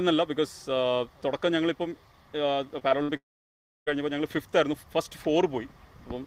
ഇല്ലെന്നല്ല because തുടക്കം ഞങ്ങളിപ്പം പാരാഒളിമ്പിക്സിൻ്റെ കഴിഞ്ഞപ്പോൾ ഞങ്ങൾ ഫിഫ്ത്ത് ആയിരുന്നു ഫസ്റ്റ് ഫോർ പോയി അപ്പം